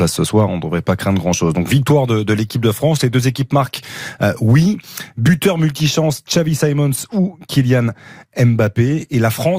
place ce soir, on ne devrait pas craindre grand-chose. Donc victoire de, l'équipe de France. Les deux équipes marquent, euh, oui. Buteur multichance, Xavi Simons ou Kylian Mbappé. Et la France